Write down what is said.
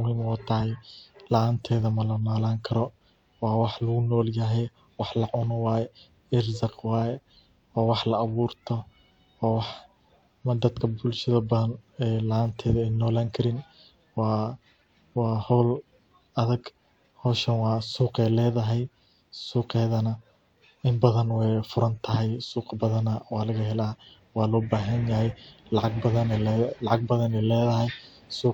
Soomaaliyeed, gaar ahaan kuwa ku nool gobollada waqooyi-bari iyo xeebaha Koonfur-bari ee dalka, ayaa bilaabay inay si weyn u beeraan geedaha lowska cashewga, iyagoo ka faa’iideysanaya cimilada kulaylaha ee deegaanka, taasoo si gaar ah ugu habboon koritaanka noocan geedka ah, maadaama uu u baahan yahay kulayl joogto ah, roobab xadidan, iyo carro nadiif ah oo biyo-mareen leh; beeraleydu waxay marka hore